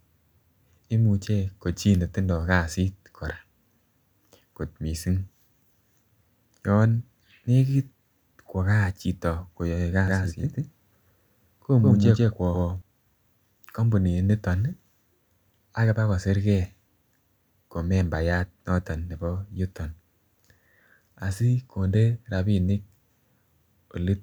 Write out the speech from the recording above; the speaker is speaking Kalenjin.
imuche ko chi netindo kazit koraa kot missing. Yon nekit kwo gaa chito koyoe kazit ii komuche kwo kompunit niton ak bakosirgee ko membayat nebo yuton asi konde rabinik oleton